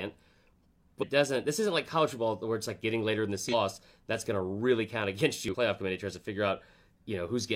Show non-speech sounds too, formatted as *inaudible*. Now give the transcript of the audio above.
it doesn't. This isn't like college football where it's like getting later in the season. lost. That's going to really count *laughs* against you playoff committee tries to figure out, you know, who's